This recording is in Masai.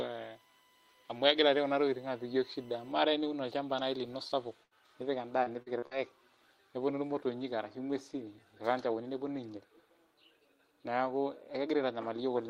amu kegira kuna tokiting aapik iyiok shida amu kamaa taa eniun olchamba nai lino sapuk nipik endaa nipik ilpaek nepuonu ilmotonyik arashu ingwesi ilkanjaoni nepuonu ainyal neeku ekegira aitanyamal iyiok oleng